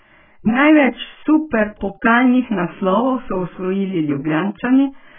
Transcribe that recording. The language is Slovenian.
Največ superpokalnih naslovov so osvojili Ljubljančani,